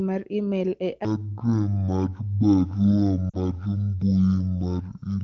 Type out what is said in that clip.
mar email e adre mar barua mar mbui mar